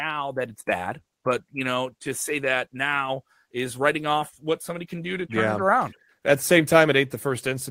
now that it's bad. But you know, to say that now is writing off what somebody can do to turn yeah. it around. At the same time, it ain't the first incident